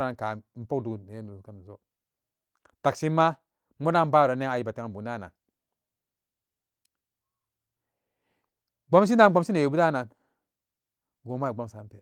morankan in pok dugi nee noni kanumso takshinma modan baronnan wibe tagan bumdanan bomshin dan in bomshi neewebu danan goma a bomsan pe